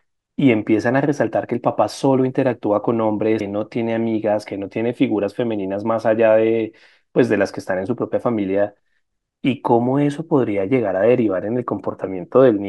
y empiezan a resaltar que el papá solo interactúa con hombres, que no tiene amigas, que no tiene figuras femeninas más allá de, pues, de las que están en su propia familia, y cómo eso podría llegar a derivar en el comportamiento del